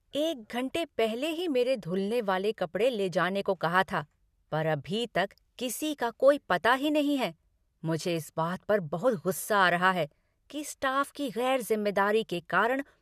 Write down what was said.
एक घंटे पहले ही मेरे धुलने वाले कपड़े ले जाने को कहा था पर अभी तक किसी का कोई पता ही नहीं है। मुझे इस बात पर बहुत गुस्सा आ रहा है कि स्टाफ के गैर जिम्मेदारी के कारण